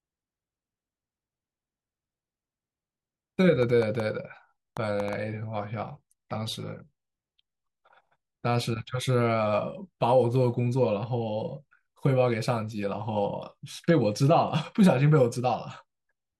对的对的对的，呃也很好笑。当时当时就是把我做的工作，然后汇报给上级，然后被我知道了，不小心被我知道了。